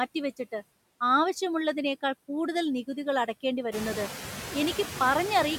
മാറ്റിവച്ചിട്ട്, ആവശ്യമുള്ളതിനേക്കാൾ കൂടുതൽ നികുതികൾ അടക്കേണ്ടി വരുന്നത് എനിക്ക് പറഞ്ഞറിയിക്കാൻ